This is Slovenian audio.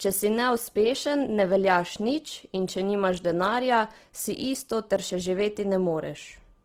Če si neuspešen, ne veljaš nič, in če nimaš denarja, si isto ter še živeti ne moreš.